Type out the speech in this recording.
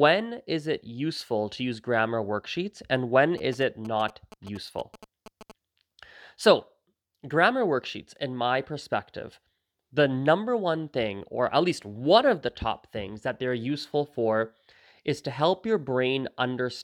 when is it useful to use grammar worksheets and when is it not useful? So, grammar worksheets, in my perspective, the number one thing, or at least one of the top things that they're useful for, is to help your brain understand